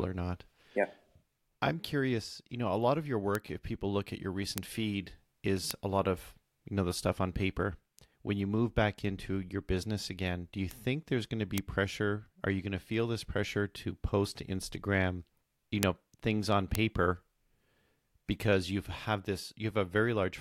or not. Yeah. I'm curious, you know, a lot of your work, if people look at your recent feed, is a lot of, you know, the stuff on paper when you move back into your business again, do you think there's going to be pressure? Are you going to feel this pressure to post to Instagram, you know, things on paper because you've have this you have a very large